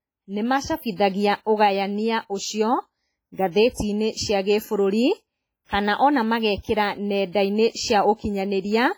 nĩmacabithagia ũgayania ũcio ngathĩtinĩ cia gĩbũrũri kana ona magekĩra nendainĩ cia ũkinyanĩria